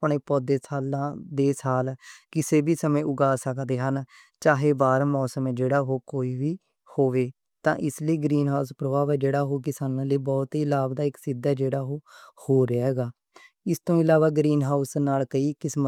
اپنے پودے انسار دن کسی وی سمے اگا سکدے نیں۔ چاہے باہر موسم جو ہو، کوئی وی ہوئے۔ تے ایس لئی گرین ہاؤس کسان نوں بہت لاہکاری ہو جاندا ہے گا۔ گرین ہاؤس نال الگ الگ